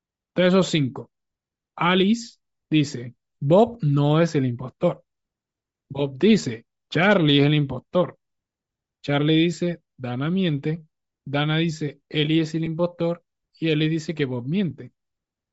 Entonces, esos cinco. Alice dice, Bob no es el impostor. Bob dice, Charlie es el impostor. Charlie dice, Dana miente. Dana dice, Ellie es el impostor. Y Ellie dice que Bob miente.